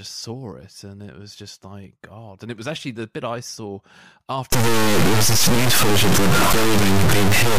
just saw it, and it was just like God. And it was actually the bit I saw after the there was this news footage of the building had been hit,